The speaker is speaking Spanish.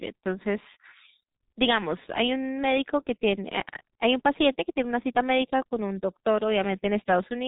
entonces... Digamos, hay un médico que tiene, hay un paciente que tiene una cita médica con un doctor, obviamente en Estados